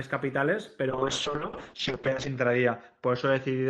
capitales, pero es solo si operas intradía. Por eso decidí